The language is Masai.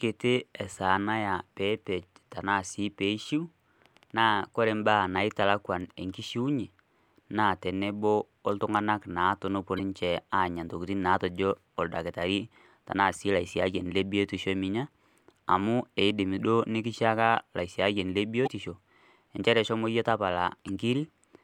Keikiti esaa naya peepej tanaa sii peishiu naa kore mbaa naitalakwan enkishiunye naa tenebo o ltung'ana naa tenepuo naa ninche aanya ntokitin naatejo oldakitarii tanaa sii laisiayiani le biotisho eminya amu eidim duo nikishiaka laisiayiani le biotisho enchere shomo yie tapala nkiri